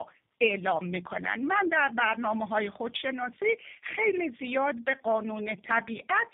اعلام میکنن من در برنامه های خودشناسی خیلی زیاد به قانون طبیعت